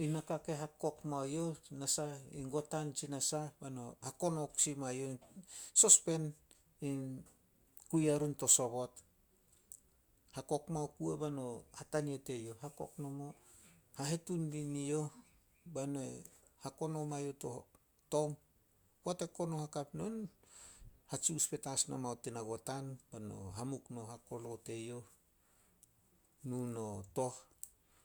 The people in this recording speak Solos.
in naka ke hakok mao youh tsi nasah in kotan tsi nasah bai no hakono kusi mai youh, sospen kui yarun to sobot. Hakok mao kuo, hatania teyouh. Hakok nomo, hahetun bi ni youh, bai no hakono mai youh to tong. Poat e kono hakap no nuh, hatsius petas mao tana gotan be no hamuk no hakolo teyouh. Nu no tooh